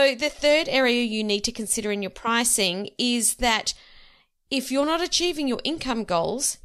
the third area you need to consider in your pricing is that if you're not achieving your income goals,